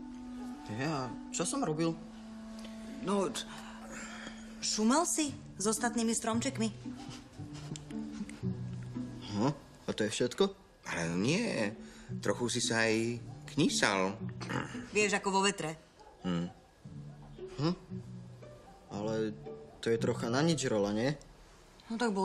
Ja, čo som robil? No, Šumal si s ostatnými stromčekmi? No, a to je všetko? Ale nie, trochu si sa aj knísal. Vieš, ako vo vetre. Hm. Hm? Ale to je trocha na nič rola, nie? No tak bol